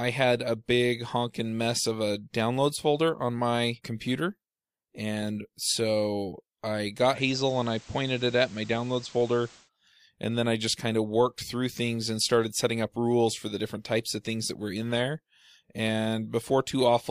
I had a big honkin' mess of a downloads folder on my computer. And so I got Hazel and I pointed it at my downloads folder. And then I just kind of worked through things and started setting up rules for the different types of things that were in there. And before too awful